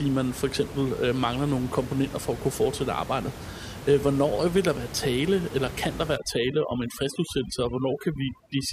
man for eksempel øh, mangler nogle komponenter for at kunne fortsætte arbejdet. Øh, hvornår vil der være tale, eller kan der være tale om en fristudsættelse, og hvornår kan vi